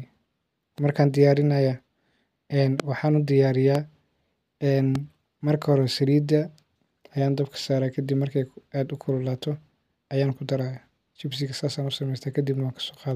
markaan diyaarinaya waxaan udiyaariya marka hore saliida ayaan dabka saraa kadib markey aad ukululaato ayaan kudaya. Chips ka saas ayaan udiyarsahda kadib neh waan kasooqadhaya.